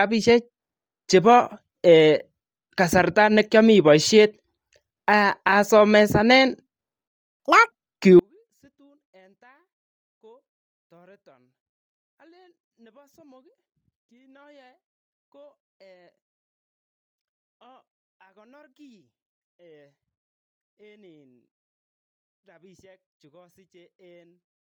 rapishek chebo kasarta nekiomiten boishet asomesanen lookyuki situn en taa kotoreton Alen nebo somoki kit noyoe ko ee akonor kii en in rapishek chu kosichen en